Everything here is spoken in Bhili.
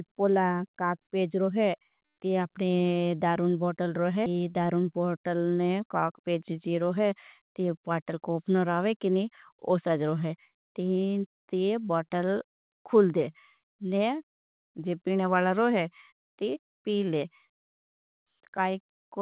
पोला काक पेज रोहे ती अपने दारून बॉटल रोहे। ती दारून बॉटल ने काक पेज जी रोहे ती बॉटल को। अपना रावे कीनी ओसाज रोहे ती। बॉटल खुल दे ले जी पीने वाला रोहे ती पी ले। काक